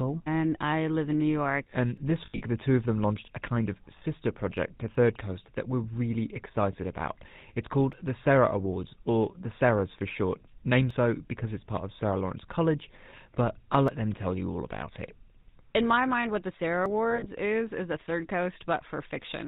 And I live in New York. And this week, the two of them launched a kind of sister project to Third Coast that we're really excited about. It's called the Sarah Awards, or the Sarahs for short. Named so because it's part of Sarah Lawrence College, but I'll let them tell you all about it in my mind, what the Sarah Awards is, is a Third Coast, but for fiction.